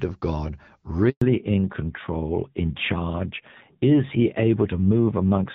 of God really in control, in charge? Is He able to move amongst